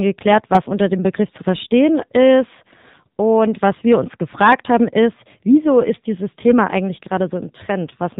geklärt, was unter dem Begriff zu verstehen ist. Und was wir uns gefragt haben, ist, wieso ist dieses Thema eigentlich gerade so im Trend? Was